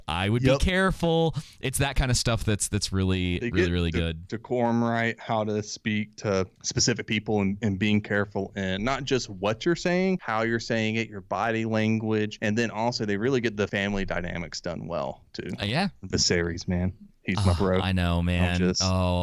I would yep. be careful. It's that kind of stuff that's that's really, they really, really de- good. Decorum right, how to speak to specific people and, and being careful and not just what you're saying, how you're saying it, your body language. And then also, they really get the family dynamics done well, too. Uh, yeah. The series, man. He's oh, my ah, bro. I know, man. Just... Oh,